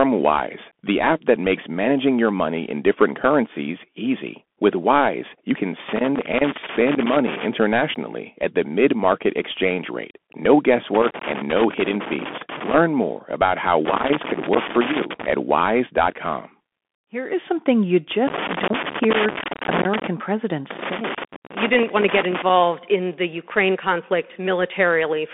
from Wise, the app that makes managing your money in different currencies easy. With Wise, you can send and spend money internationally at the mid market exchange rate. No guesswork and no hidden fees. Learn more about how Wise could work for you at wise.com. Here is something you just don't hear American presidents say. You didn't want to get involved in the Ukraine conflict militarily